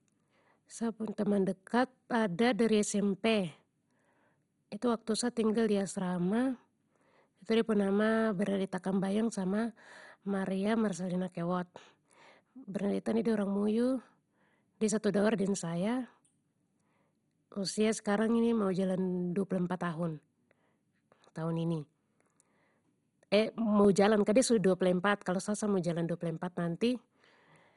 Sa pung teman dekat ada dari smp, itu waktu sa tinggal di asrama, itu de pu nama bernadita kambayang sama maria marselina kewot. Bernadita ini de orang muyu de satu deng saya, usia skarang ni mau jalan dua puluh empat tahun, eh mau jalan kah de su dua puluh empat kalo sa-sa mau jalan dua puluh empat nanti,